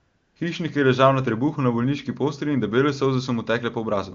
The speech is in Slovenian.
Hišnik je ležal na trebuhu na bolniški postelji in debele solze so mu tekle po obrazu.